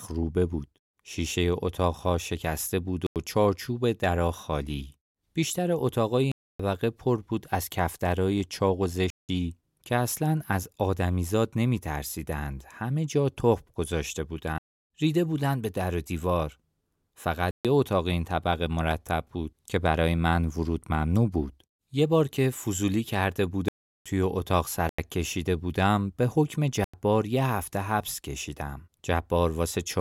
مخروبه بود. شیشه اتاقها شکسته بود و چارچوب درا خالی. بیشتر اتاقای این طبقه پر بود از کفترای چاق و زشتی که اصلا از آدمیزاد نمی ترسیدند. همه جا تخب گذاشته بودند. ریده بودند به در و دیوار. فقط یه اتاق این طبقه مرتب بود که برای من ورود ممنوع بود. یه بار که فضولی کرده بودم توی اتاق سرک کشیده بودم به حکم جبار یه هفته حبس کشیدم. جبار واسه